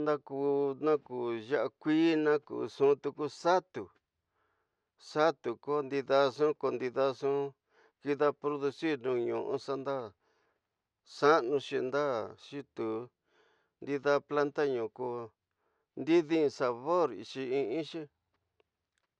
ndaku naku yoxu nuku ñu limon tuku xatu, xatu ko ndadaxpi ndida nxu kida producir nu ñusyu xa nda xaxanuxu nda xitu, nda platano ko ndidi sabor in ixi.